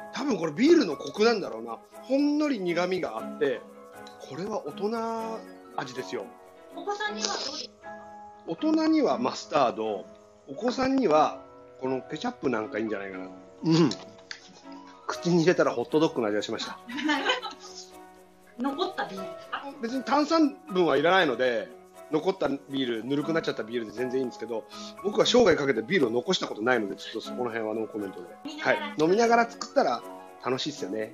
多分これビールのコクなんだろうなほんのり苦みがあってこれは大人味ですよお子さんにはどうですか大人にはマスタードお子さんにはこのケチャップなんかいいんじゃないかなうん口に入れたらホットドッグの味がしました 残ったビールですか別に炭酸分はいらないので残ったビールぬるくなっちゃったビールで全然いいんですけど僕は生涯かけてビールを残したことないのでちょっとそこの辺はノーコメントで、はい、飲みながら作ったら楽しいですよね